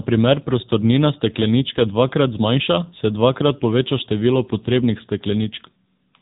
primer prostornina stekleničke dvakrat zmanjša, se dvakrat poveča število potrebnih stekleničk.